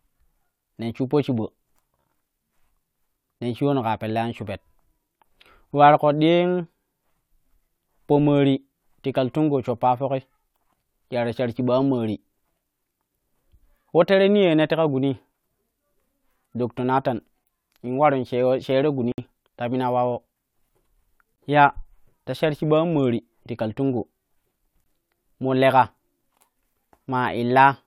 Nen shuppo shiba nen shirano kaa pelle an shube ule ular ƙoɗɗi po maari ti kaltungo shoppa foki ya ta shar shiba an maari ulo tere niyo ye ne teka gunii dr. Nathan in ularu in shewo sheero gumi ta mina ulawo ya ta shar shiba an maari ti kaltungo mo leka maa illa